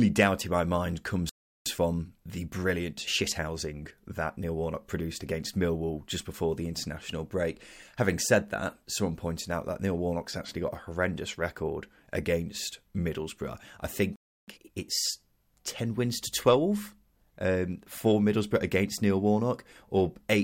doubt in my mind comes from the brilliant shithousing that Neil Warnock produced against Millwall just before the international break. Having said that, someone pointed out that Neil Warnock's actually got a horrendous record against Middlesbrough. I think it's 10 wins to 12 um, for Middlesbrough against Neil Warnock, or eight